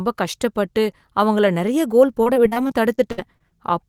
கஷ்டப்பட்டு, அவங்கள நிறைய கோல் போட விடாம தடுத்துட்டேன், அப்ப